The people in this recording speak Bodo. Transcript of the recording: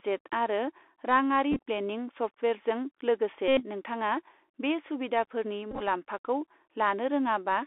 बाजेट आरो राङारि प्लेनिं सफ्टवेयारजों लोगोसे, नोंथाङा बे सुबिदाफोरनि मुलामफाखौ लानो रोङाबा